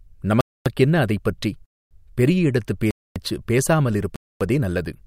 நமக்கென்ன அதைப்பற்றி பெரிய இடத்துப் பேச்சு பேசாமலிருப்பதே நல்லது.